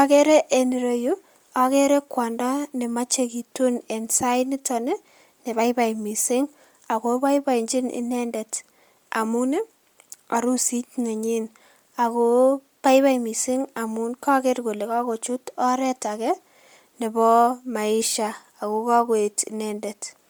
chogere eng ireyuu agere kwondo nemoche kitun en sait niton ih nebaibai missing akoboiboinjin inendet amun ih arusit nenyin. Akobaibai missing amun koker kole kakochut oret ake nebo maisha ako kakoyet inendet